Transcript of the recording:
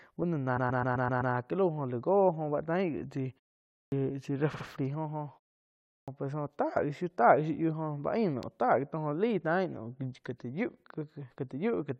bu noh náh ká lauh goh oh báh tain wi tsai refri jo-jo pues tá gí, tá gi shiu oh, jó tha gi taum go laí tain naum ka tih yiuh, ka ti yhiu ká ti